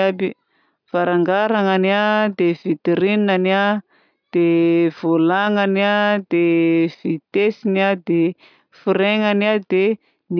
aby varangaragnany dia vitrine-ny dia vôlana-ny dia vitesse-ny dia freinany dia ny